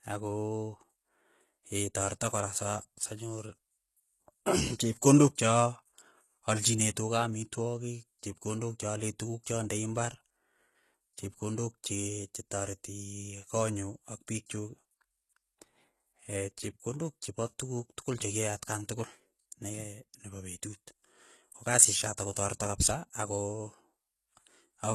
ako tareto kora sa- sanyor chepkondok cha alchine tuka amitwogik chepkondok cha ale tukuk cha ndei imbar chepkondok che chetareti konyu ak pik chuk chepkondok chepo tukuk tukul chekiae atkan tukul ne nepo petut, ko kasishe chotok kotareto kapisa ako